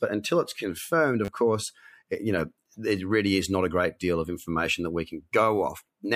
but until it's confirmed, of course, you know, there really is not a great deal of information that we can go off. Now